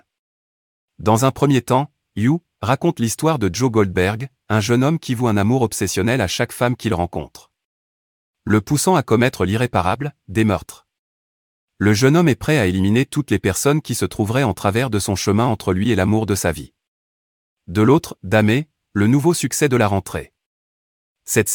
Dans un premier temps, You raconte l'histoire de Joe Goldberg, un jeune homme qui voue un amour obsessionnel à chaque femme qu'il rencontre. Le poussant à commettre l'irréparable, des meurtres. Le jeune homme est prêt à éliminer toutes les personnes qui se trouveraient en travers de son chemin entre lui et l'amour de sa vie. De l'autre, Damé, le nouveau succès de la rentrée. Cette